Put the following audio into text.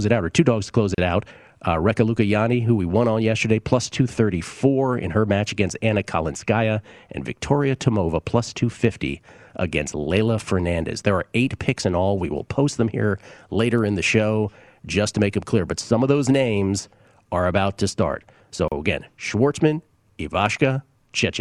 it out, or two dogs to close it out. Uh, Reka Luca Jani, who we won on yesterday, plus 234 in her match against Anna Kalinskaya, and Victoria Tomova, plus 250 against Leylah Fernandez. There are eight picks in all. We will post them here later in the show just to make them clear. But some of those names are about to start. So again, Schwartzman, Ivashka,